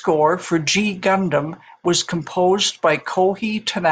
score for "G Gundam" was composed by Kohei